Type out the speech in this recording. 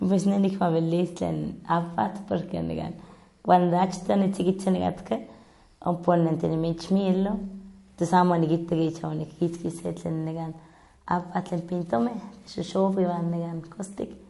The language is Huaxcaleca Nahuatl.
Pues neh nikmawilia tlen ahwatl porque nekan cuando achtoh nitzikitzin onikatka, ompa oninentinemi ich milioh, tos amo onikitak ich onikitzki se tlen nekan ahwatl tlen pintomeh xoxowik iwan nekan kostik,